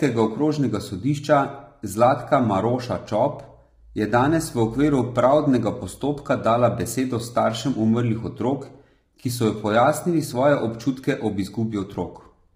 okrožnega sodišča Zlatka Maroša Čop je danes v okviru pravdnega postopka dala besedo staršem umrlih otrok, ki so pojasnili svoje občutke ob izgubi otrok.